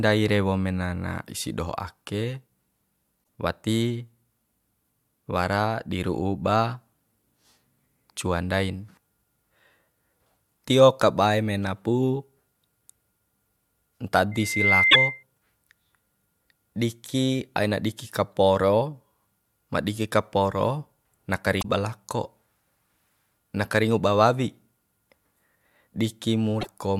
ndai rewo mena na isi doho ake wati wara di ru'u ba cua ndain tio kabae mena pu ntadi si lako diki aina diki kaporo ma diki kaporo na karingu ba lako na karingu ba wawi diki mu lako